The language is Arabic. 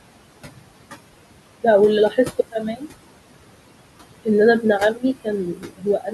لا واللي لاحظته كمان ان انا ابن عمي كان هو انا